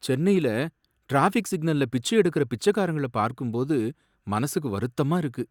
சென்னையில டிராஃபிக் சிக்னல்ல பிச்சை எடுக்கிற பிச்சைக்காரங்கள பார்க்கும்போது மனசுக்கு வருத்தமா இருக்கு.